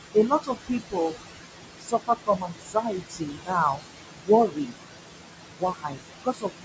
A lot of people suffer from anxiety now, worry. Why? Because of